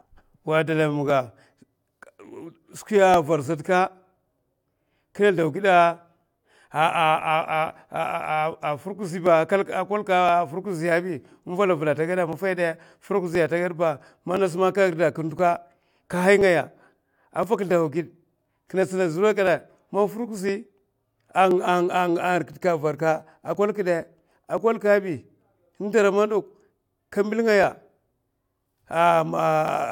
Wa dalai mamga skwiya var saka kina sldaw gida la, a, firkuziba a kolka firkuziyabi in vala, val a ata gada a maffai dai man nasa man ka nkda a ka ndou k aka hainga a vak sdawa gid kina tsina zura da kina zura kman firkuzi angan rikida ka a var ke a kwaldu a kwal kabi indara man dak ka mbil ngaya